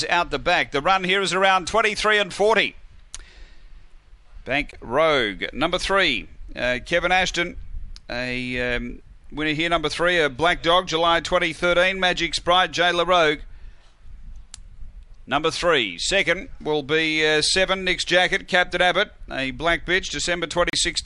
out the back. The run here is around 23 and 40. Bank Rogue, number three, uh, Kevin Ashton, a um, winner here, number three, a Black Dog, July 2013, Magic Sprite, Jay LaRogue. Number three, second will be uh, seven, Nick's Jacket, Captain Abbott, a Black Bitch, December 2016,